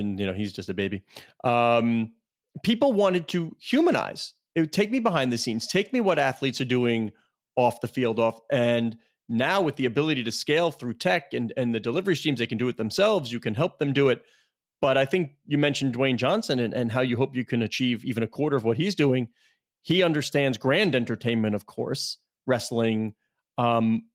Eben. You know, he's just a baby. Um, people wanted to humanize. It would take me behind the scenes, take me what athletes are doing off the field, off and now with the ability to scale through tech and and the delivery streams, they can do it themselves. You can help them do it. But I think you mentioned Dwayne Johnson and, and how you hope you can achieve even a quarter of what he's doing. He understands grand entertainment, of course, wrestling, um,